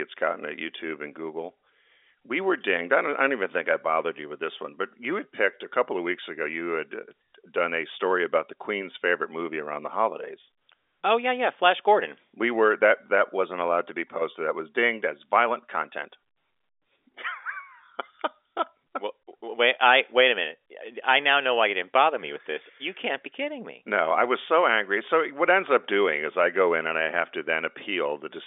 it's gotten at YouTube and Google, we were dinged. I don't, I don't even think I bothered you with this one, but you had picked a couple of weeks ago, you had uh, done a story about the Queen's favorite movie around the holidays. Oh yeah, yeah, Flash Gordon. We were that that wasn't allowed to be posted. That was dinged as violent content. Wait, I wait a minute. I now know why you didn't bother me with this. You can't be kidding me. No, I was so angry. So what ends up doing is I go in and I have to then appeal the